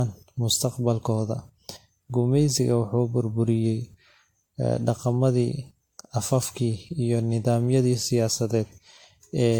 mustaqbalkooda, gumeysi wuxuu burburiye daqamadii, afafki iyo nidamyadii siyasadeed